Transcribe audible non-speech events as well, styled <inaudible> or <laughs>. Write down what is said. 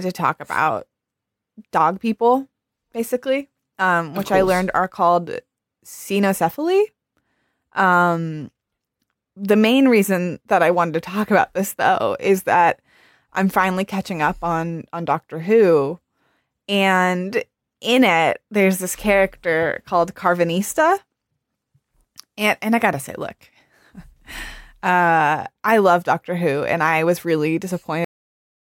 to talk about dog people, basically, um, which I learned are called cynocephaly. Um, the main reason that I wanted to talk about this, though, is that I'm finally catching up on on Doctor Who, and in it, there's this character called Karvanista, and and I gotta say, look. <laughs> uh, I love Doctor Who, and I was really disappointed